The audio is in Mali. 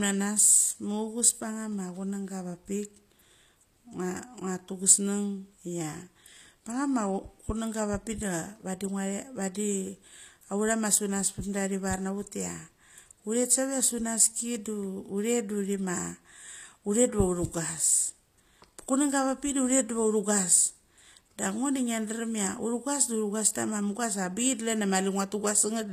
nanas muchucus pachama chunanga avapik ngua, ngua tu gusang chia pachama chunanga avapik da vadi ngua thet autha ma. Sunas pemda thivar nga aut chia u thet save chia sunaski de uthet de uthi ma. Uthet diava uthugas. Vhunanga avapik diva uthek diva uthugas. Chunanga avapik diva uthugas de the chama mugas avangbik da klan chia mali ngua tugas tham ngat